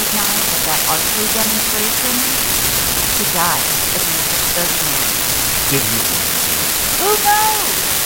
recognized at that archery demonstration, he died at the age of 39. Did he really, though? Who knows?